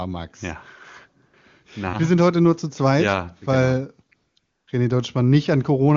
Savamax. Ja. Na. Wir sind heute nur zu zweit, ja, weil genau. René Deutschmann nicht an Corona